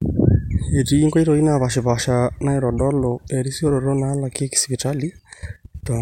etii nkoitoi naapaashipaasha naaitodolu erisioroto nalakieki sipitali